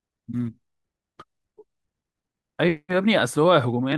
ايوه يا ابني اصل هو هجوميا